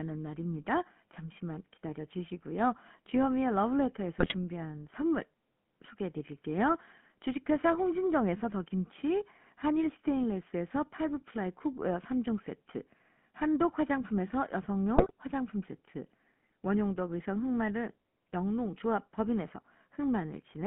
날입니다. 잠시만 기다려 주시고요. 주현미의 러브레터에서 준비한 선물 소개해 드릴게요. 주식회사 홍진경에서 더 김치, 한일 스테인레스에서 파이브 플라이 쿡웨어 3종 세트, 한독 화장품에서 여성용 화장품 세트, 원용덕 의성 흑마른 영농조합법인에서 흑마늘 진액,